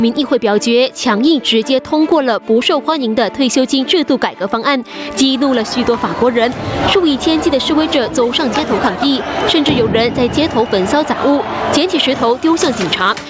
民议会表决，强硬直接通过了不受欢迎的退休金制度改革方案，激怒了许多法国人。数以千计的示威者走上街头抗议，甚至有人在街头焚烧杂物，捡起石头丢向警察，